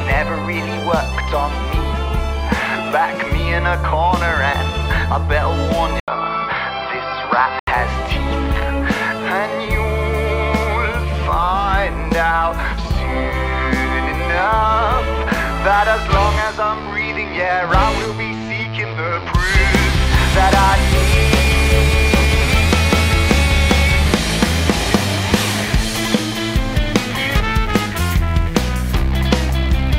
on me. Back me in a corner and I better warn ya, this rat has teeth. And you'll find out soon enough that as long as I'm breathing, yeah, I will.